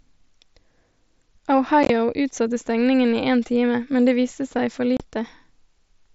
Ohio utsatte stengningen i én time, men det viste seg for lite.